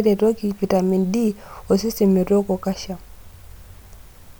keretoki vitamin e D osesen metooko calcium.